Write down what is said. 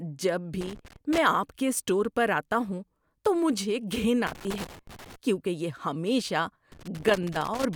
جب بھی میں آپ کے اسٹور پر آتا ہوں تو مجھے گھن آتی ہے کیونکہ یہ ہمیشہ گندا اور